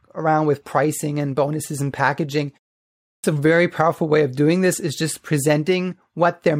around with pricing and bonuses and packaging, a very powerful way of doing this is just presenting what they're